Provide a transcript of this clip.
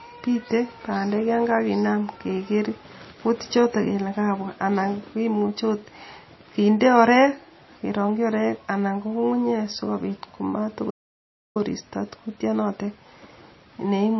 kepite pandeek yon kaginam kegeer kutichoton kele kabwa anan kimuche agot kinde orek kerongyi orek anan ko ng'ung'unyek sikopiit komatakosich koristo kutyanatet neimuche